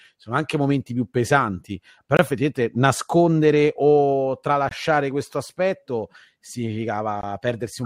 sono anche momenti più pesanti. Però effettivamente nascondere o tralasciare questo aspetto significava perdersi un